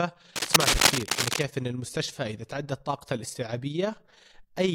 سمعتها كثير ان كيف ان المستشفى اذا تعدت طاقته الاستيعابيه اي